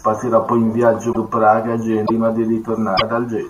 partirà poi in viaggio, Praga e Genova, prima di ritornare ad Algeri.